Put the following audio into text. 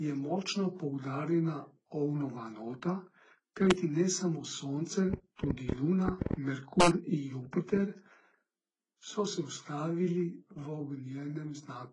je močno poudarjena ovnova nota, kajti ne samo Sonce, tudi Luna, Merkur in Jupiter so se ustavili v ognjenem znaku.